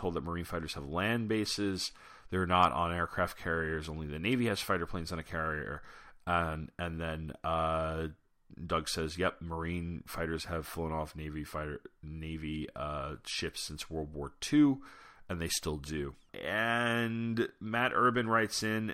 told that Marine fighters have land bases. They're not on aircraft carriers. Only the Navy has fighter planes on a carrier. And and then uh, Doug says, "Yep, Marine fighters have flown off Navy fighter Navy uh, ships since World War II." and they still do. And Matt Urban writes in